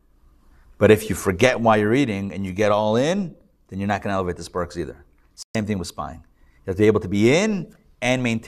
But if you forget why you're eating and you get all in, then you're not going to elevate the sparks either. Same thing with spying. You have to be able to be in and